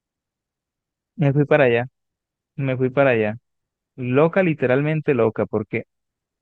me fui para allá, me fui para allá. Loca, literalmente loca, porque